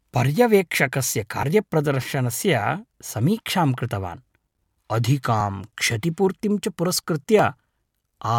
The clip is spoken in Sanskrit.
पर्यवेक्षकस्य कार्यप्रदर्शनस्य समीक्षां कृतवान्, अधिकां क्षतिपूर्तिं च पुरस्कृत्य